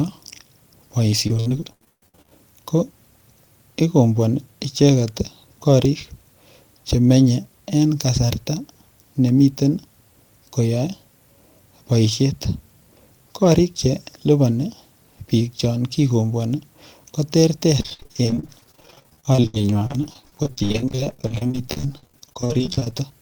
boishonik ko ikomboani icheket korik chemenyei eng kasarta nemiten koyoe boishet korik chelipobi biik chekikomboani ko ter ter en olienywan kotienkei olemiten korichoto